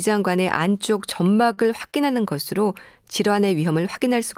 위장관의 안쪽 점막을 확인하는 것으로 질환의 위험을 확인할 수가